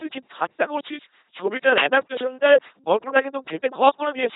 তুই কি ঠাট্টা করছিস? ছবিটার অ্যাডাপটেশনটায় গল্পটাকে তো ঘেঁটে ঘ করে দিয়েছে